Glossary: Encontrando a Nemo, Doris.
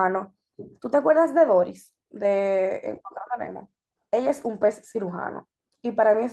¿tú te acuerdas de Doris, de Encontrando a Nemo? Ella es un pez cirujano. Y para mí es